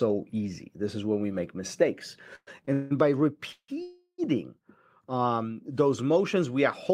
so easy. This is when we make mistakes. And by repeating um, those motions, we are